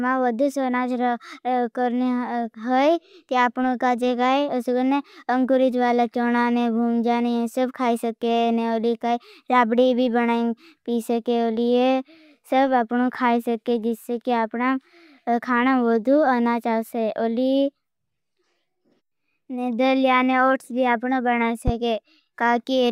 मां वद्धू सोनाच करने होई। ते आपनो काजे गाई असकोने अंकुरिज वाला चोणा ने, भूमजा ने ये। सब खाई सके, ने अली काई राबड़ी भी बनाईं पी सके। अली ये सब अपनो खाई सके। जिससे के आपना खानां वद्धू अनाच आ सके।